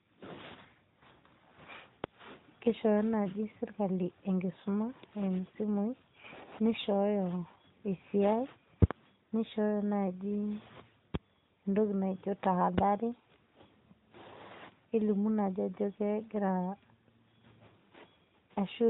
Kishoooyo naaji sirkali enkisuma eimu simui, nishooyo esiai, nishooyo naaji entoki naijo tahadhari, kelimu naa ajo kegira ashu